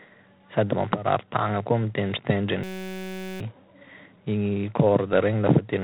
sady mamparary tagna koa mitendritendry igny corde regny lafa tena